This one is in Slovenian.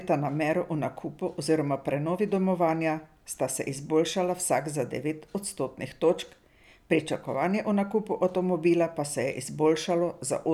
namero o nakupu oziroma prenovi domovanja, sta se izboljšala vsak za devet odstotnih točk, pričakovanje o nakupu avtomobila pa se je izboljšalo za